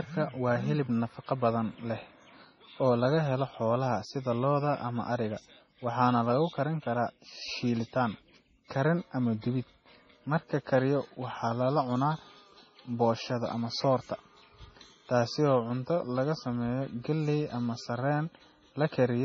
Beerka waa hilib nafaqo badan leh oo laga helo xoolaha sida lo’da ama ariga, waxaana lagu karin karaa shiil tan, kariin ama dubid. Marka la kariyo, waxaa lala cunaa ugali, taas oo ah cunto laga sameeyo galley ama sarreen la kariyey